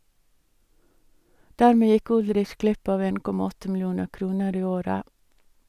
Dermed gikk Ullrich glipp av 1,8 millioner kroner i året.